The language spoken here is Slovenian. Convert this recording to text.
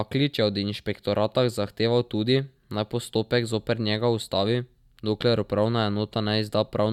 Jaklič je od inšpektorata zahteval tudi, naj postopek zoper njega ustavi, dokler upravna enota ne izda